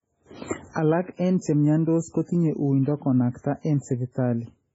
Alak en chemyontos kotinye uindo konakta en Sipitali